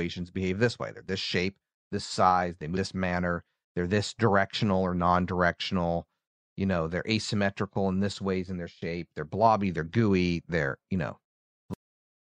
behave this way. They're this shape, this size, they move this manner, they're this directional or non directional. You know, they're asymmetrical in this ways in their shape. They're blobby, they're gooey, they're, you know,